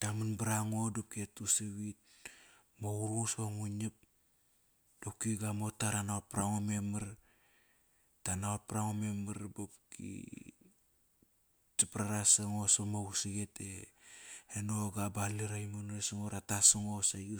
Ktia man barango dopki ete usavit. Ma qurungas ive ngu nap. Dopki gua mota ratnaqot parango memar tanaqot parango memar bopki saporara sango sap ma usik ete nonga ba qalera imone songo, rat tas songo. Saqi,